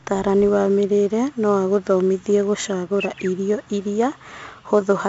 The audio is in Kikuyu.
Mũtarani wa mĩrĩre no agũthomithie gũcagũra irio iria hũthũ